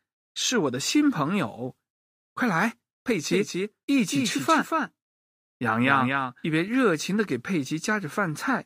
是我的新朋友，快来，佩奇，一起吃饭。洋洋一边热情的给佩奇夹着饭菜，